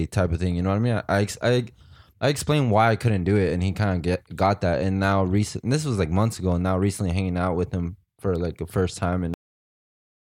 type of thing. You know what I mean? I I I explained why I couldn't do it, and he kind of get got that. And now recent, and this was like months ago, and now recently hanging out with him for like the first time in